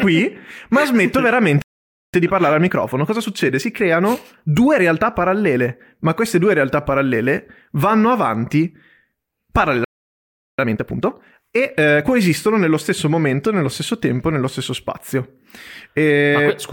qui, ma smetto veramente di parlare al microfono. Cosa succede? Si creano due realtà parallele, ma queste due realtà parallele vanno avanti parallelamente, appunto, e eh, coesistono nello stesso momento, nello stesso tempo, nello stesso spazio. E... Que-